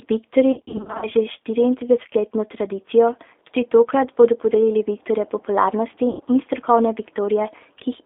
Viktorji imajo že štiriintridesetletno tradicijo, tudi tokrat bodo podelili viktorje popularnosti in strokovne viktorje, ki jih